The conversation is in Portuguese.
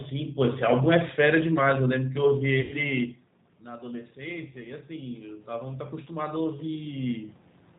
sim, pô, esse álbum é fera demais. Eu lembro que eu ouvi ele na adolescência e assim, eu tava muito acostumado a ouvir